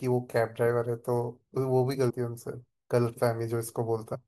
कि वो cab driver है तो वो भी गलती होती है उनसे गलत फहमी जो इसको बोलते हैं